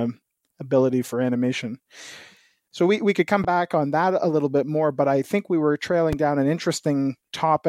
um, ability for animation. So we, we could come back on that a little bit more, but I think we were trailing down an interesting topic